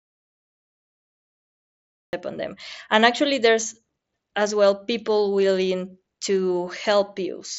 step on them and actually there's as well people willing to help you